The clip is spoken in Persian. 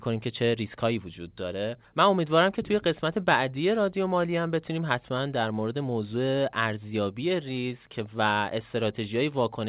کنیم که چه ریسکایی وجود داره من امیدوارم که توی قسمت بعدی رادیو مالی هم بتونیم حتما در مورد موضوع ارزیابی ریسک و استراتژی های واکنش